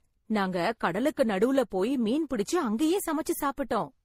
நாங்க கடலுக்கு நடுவுல போய் மீன் பிடிச்சு அங்கே சமைச்சு சாப்பிட்டோம்.